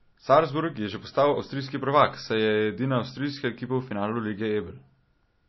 Salzburg je že postal avstrijski prvak, saj je edina avstrijska ekipa v finalu Lige Ebel.